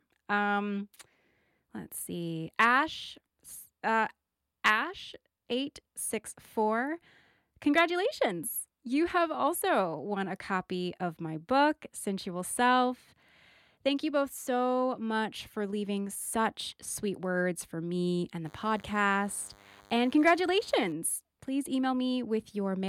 Um, let's see. Ash, uh, Ash eight six four. Congratulations! You have also won a copy of my book, Sensual Self. Thank you both so much for leaving such sweet words for me and the podcast. And congratulations! please email me with your